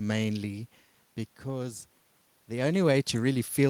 mainly because the only way to really feel